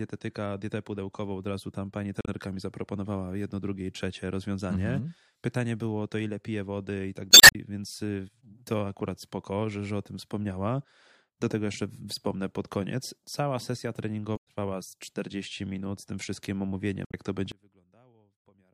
dietetyka, dietę pudełkową, od razu tam pani trenerka mi zaproponowała jedno, drugie i trzecie rozwiązanie. Mhm. Pytanie było to ile piję wody i tak więc y, to akurat spoko, że, że o tym wspomniała do tego jeszcze wspomnę pod koniec. Cała sesja treningowa trwała z 40 minut z tym wszystkim omówieniem, jak to będzie wyglądało, pomiarami